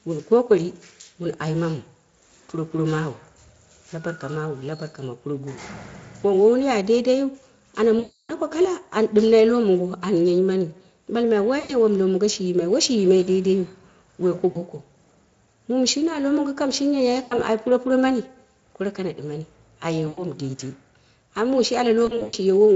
wun kokari wun almamu propuro mawu, la barka mama, la barka ma puroguru, moi woi wun ya daidaiu, aya mu, na ko kala an ɗɨm nai lowo mongo an nyanyi mani an ɓalladai wane wom lowo mongo shi yimai woi shi yimai daidaiu, woi ko gokou. Mum shi na lowo mongo kam, shi nyanya kam ai puropuro mani, kora kanaɗi mani, aye wom dedei. Amma mum shi ala lowo mongo shi ye wom